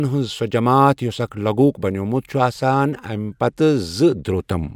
ہُنٛز سۄ جماعت یُس اکھ لغوُک بنیومُت چھُ آسان، امہِ پتہٕ زٕ دھروتم۔